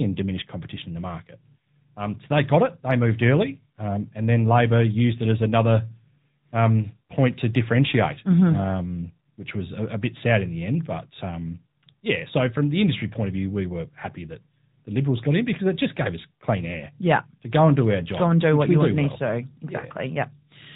and diminish competition in the market. Um, so they got it. They moved early. Um, and then Labor used it as another um, point to differentiate, mm-hmm. Um, which was a, a, bit sad in the end. But um, yeah, so from the industry point of view, we were happy that the Liberals got in because it just gave us clean air. Yeah. To go and do our job. Go and do what you do need well. to do. Exactly. yeah.